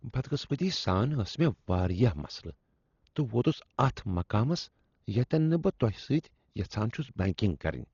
بدقٕسمتی سان ٲس مےٚ واریاہ مسلہٕ تہٕ ووتُس اتھ مقامس ییتِین نہٕ بہٕ تۄہِہ سۭتۍ یژھان چھس بیکِنگ کرٕنۍ۔